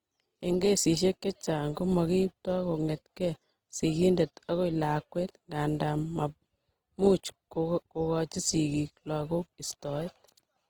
Eng' kesishek che chang' ko makiipto kong'etke sigindet akoi lakwet, nga nda much kokachi sikik lagok istoet.